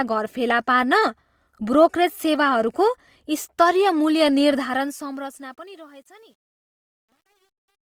घर फेला पार्न ब्रोकरेज सेवाहरूको स्तरीय मूल्य निर्धारण संरचना पनि रहेछ नि। मलाई यो कुरा